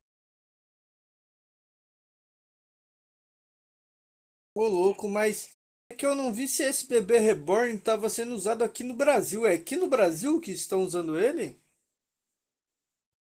Ô louco, mas que eu não vi se esse bebê reborn estava sendo usado aqui no Brasil. É aqui no Brasil que estão usando ele?